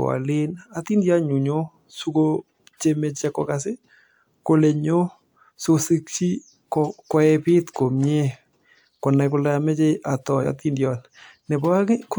alen atindiot nyuu nyoo sikochemeche kokas koebit komnyee nebo aeng amwae akoboo atindiot nyuu